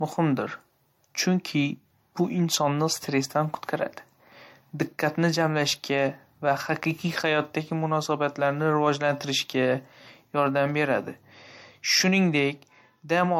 muhimdir, chunki bu insonni stressdan qutqaradi, diqqatni jamlashga va haqiqiy hayotdagi munosabatlarni rivojlantirishga yordam beradi. Shuningdek, dam